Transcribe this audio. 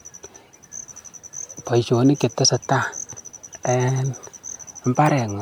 boishonik chetesetai en mbareng'ung'